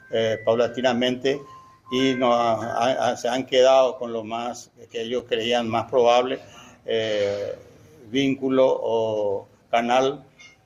paulatinamente y se han quedado con lo más que ellos creían más probable vínculo o canal.